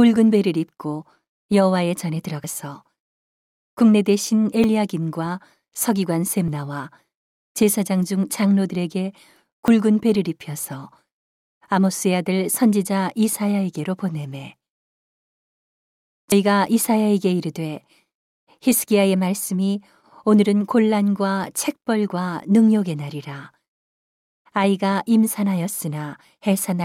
굵은 배를 입고 여호와의 전에 들어가서 국내 대신 엘리야긴과 서기관 셈나와 제사장 중 장로들에게 굵은 배를 입혀서 아모스의 아들 선지자 이사야에게로 보내매 저희가 이사야에게 이르되 히스기야의 말씀이 오늘은 곤란과 책벌과 능욕의 날이라 아이가 임산하였으나 해산할